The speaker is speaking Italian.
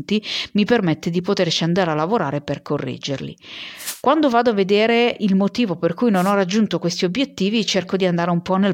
mi permette di poterci andare a lavorare per correggerli. Quando vado a vedere il motivo per cui non ho raggiunto questi obiettivi, cerco di andare un po' nel